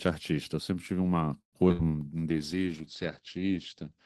artista. Eu sempre tive uma coisa, um um desejo de ser artista.